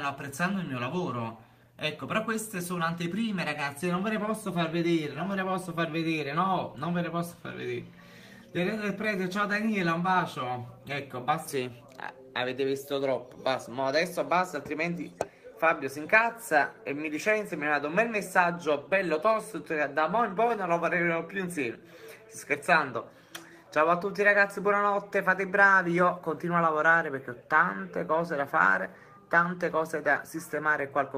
apprezzando il mio lavoro, Ecco, però queste sono anteprime, ragazzi. Non ve le posso far vedere. Non ve le posso far vedere. No, non ve le posso far vedere. Tenete il prete, ciao Daniele, un bacio. Ecco, basta. Sì, eh, avete visto troppo, basta. Ma adesso basta, altrimenti Fabio si incazza e mi licenzia, mi manda un bel messaggio, bello tosto, da mo in poi non lo faremo più insieme. scherzando. Ciao a tutti ragazzi, buonanotte, fate i bravi, io continuo a lavorare perché ho tante cose da fare, tante cose da sistemare qua al